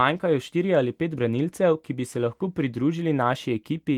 manjkajo štirje ali pet branilcev, ki bi se lahko pridružili naši ekipi,